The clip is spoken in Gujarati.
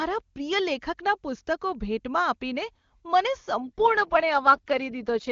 મારા પ્રિય લેખકના પુસ્તકો ભેટમાં આપીને મને સંપૂર્ણપણે અવાક કરી દીધો છે!